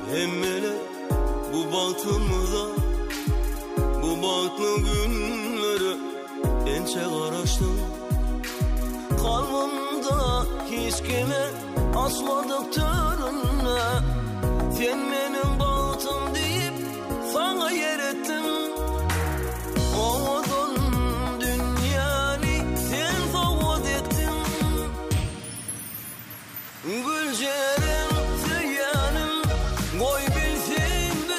Emmele bu batımda Bu batlı günlere çok araştım. Kalbimde hiç kime Asmadık törünle Sen benim baltım deyip Sana yer ettim Ovadın Sen favod ettin Gülcere